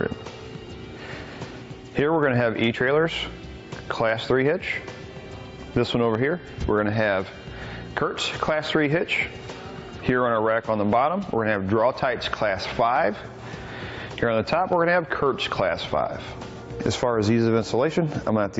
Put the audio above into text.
Here we're going to have E-trailers, class 3 hitch. This one over here, we're going to have CURT's class 3 hitch. Here on our rack on the bottom, we're going to have Draw-Tite's class 5. Here on the top, we're going to have CURT's class 5. As far as ease of installation, I'm going to have to